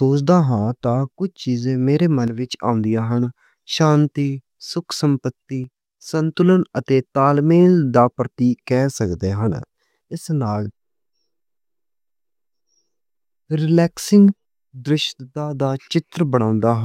سوچدا ہاں تاں کجھ چیزاں میرے من وچ آندیاں ہن۔ شانتی سُکھ سمپتی سنتُلن اتے تال میل دا پرتیک کہہ سکدے ہن۔ اس نال ریلکسنگ درِش دا چِتر بناؤندا